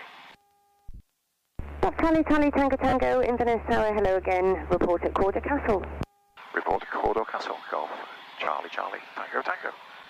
Charlie Charlie Tango Tango, Inverness Tower, hello again, report at Cawdor Castle. Report at Cawdor Castle, Golf Charlie Charlie Tango Tango.